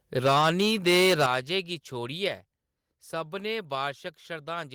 रानी दे राजे गी छोड़ियै, सभनें बार्शक शरधांजली